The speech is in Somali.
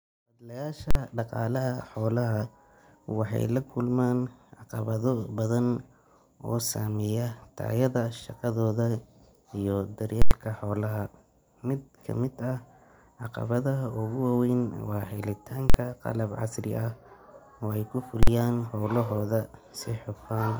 Xirfadlayasha daqalaha xolaha waxay lakulman caqabado badan oo sameya difacyada shagada iyo daryelka holaha, mid kamid ah caqabadaha oguwawen wa helitanka qapab casri ah oo ay kufuliyaan haqoda si ay